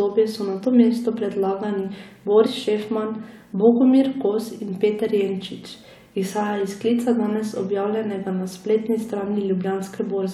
obdobje so na to mesto predlagani Boris Šefman, Bogomir Kos in Peter Jenčič, izhaja iz sklica, danes objavljenega na spletni strani Ljubljanske borze.